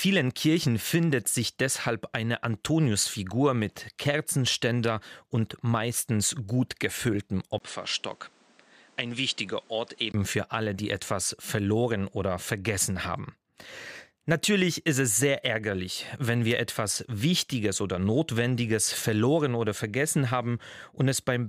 vielen Kirchen findet sich deshalb eine Antoniusfigur mit Kerzenständer und meistens gut gefülltem Opferstock. Ein wichtiger Ort eben für alle, die etwas verloren oder vergessen haben. Natürlich ist es sehr ärgerlich, wenn wir etwas Wichtiges oder Notwendiges verloren oder vergessen haben und es beim